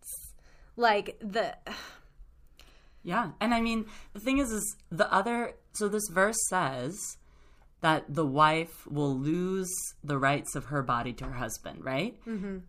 Like the Yeah. And I mean, the thing is is the other so this verse says that the wife will lose the rights of her body to her husband, right? Mm-hmm.